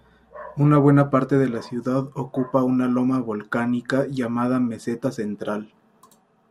Una buena parte de la ciudad ocupa una loma volcánica llamada meseta central.